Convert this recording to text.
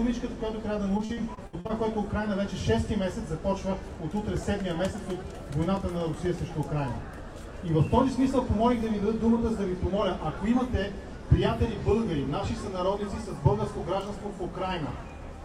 думичката, която трябва да научим от това, което Украина вече 6 месец започва от утре 7 месец от войната на Русия срещу Украина. И в този смисъл помолих да ви дадат думата, за да ви помоля, ако имате приятели българи, наши сънародници с българско гражданство в Украина,